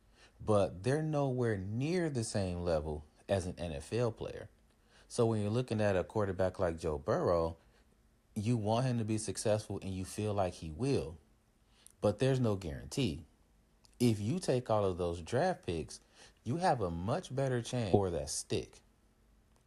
but they're nowhere near the same level as an NFL player. So when you're looking at a quarterback like Joe Burrow, you want him to be successful and you feel like he will, but there's no guarantee. If you take all of those draft picks, you have a much better chance four that stick.